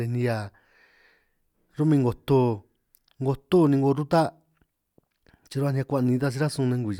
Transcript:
nej nihia, ro'min 'ngo to 'ngo to, ni 'ngo ruda', si ruhuaj ni akuan' ni nitaj si ránj sun nej ngwii